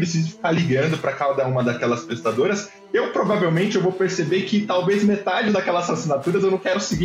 preciso ficar ligando para cada uma daquelas prestadoras, eu provavelmente eu vou perceber que talvez metade daquelas assinaturas eu não quero seguir